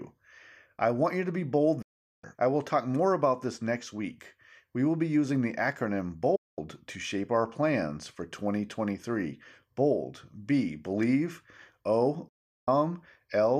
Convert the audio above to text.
I want you to be bold year. I will talk more about this next week. We will be using the acronym BOLD to shape our plans for 2023. BOLD, B, believe, O, overcome, L,